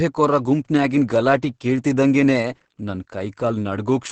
ಗಲಭೆಕೋರ್ರ ಗುಂಪ್ನ್ಯಾಗಿನ್ ಗಲಾಟಿ ಕೇಳ್ತಿದ್ದಂಗೆನೆ ನನ್ ಕೈಕಾಲ್ ನಡ್ಗೋಕ್